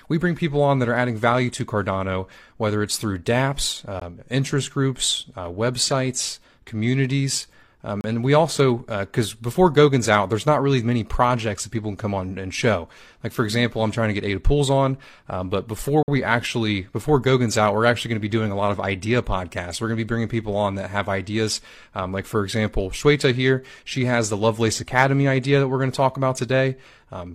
We bring people on that are adding value to Cardano, whether it's through dApps, um, interest groups, uh, websites, communities. Um, and we also, because uh, before Goguen's out, there's not really many projects that people can come on and show. Like, for example, I'm trying to get Ada Pools on, um, but before we actually, before Goguen's out, we're actually going to be doing a lot of idea podcasts. We're going to be bringing people on that have ideas. Um, like, for example, Shweta here, she has the Lovelace Academy idea that we're going to talk about today. Um,